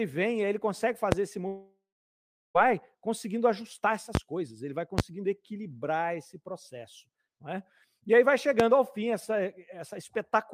vem, ele consegue fazer esse vai conseguindo ajustar essas coisas, ele vai conseguindo equilibrar esse processo. Não é? E aí vai chegando ao fim essa, essa espetacular